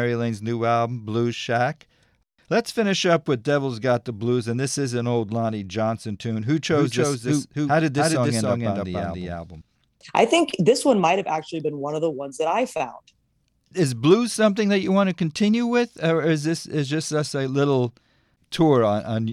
Lane's new album, Blues Shack. Let's finish up with Devil's Got the Blues, and this is an old Lonnie Johnson tune. Who chose this? Who? How did this song end up on the album? I think this one might have actually been one of the ones that I found. Is blues something that you want to continue with, or is this is just us a little tour on on,